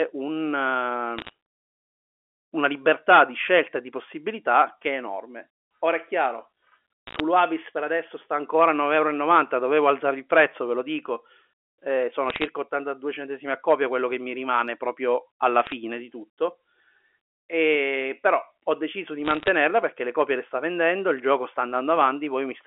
un, una libertà di scelta e di possibilità che è enorme. Ora è chiaro, Tulu Abis per adesso sta ancora a 9,90 euro, dovevo alzare il prezzo, ve lo dico. Eh, sono circa 82 centesimi a copia quello che mi rimane proprio alla fine di tutto e ehm, però ho deciso di mantenerla perché le copie le sta vendendo, il gioco sta andando avanti, voi mi state